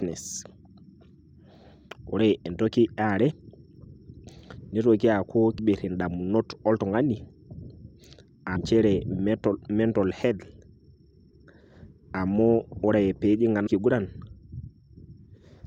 fitness. ore entoki ee are neitoki aaku keitobir indamunot oltung'ani aa inchere mental health amu ore pee injing' ena kiguran